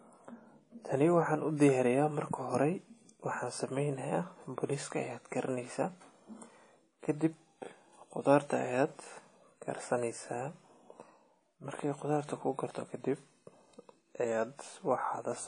Taani waxan udiyariya marka xore, waxa sameyneya, bariska aya karineysa, kadib qudaarta ayad kudarsaneysa, markay qudaarta kukarto kadib, ayad waxa